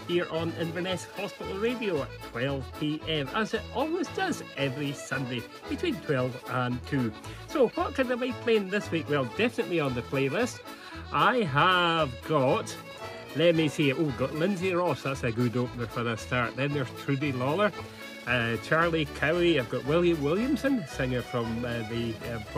here on Inverness Hospital Radio at 12 pm, as it always does every Sunday between 12 and 2. So, what can I be playing this week? Well, definitely on the playlist, I have got. Let me see. Oh, got Lindsay Ross. That's a good opener for the start. Then there's Trudy Lawler uh, Charlie Cowie. I've got William Williamson, singer from uh, the uh,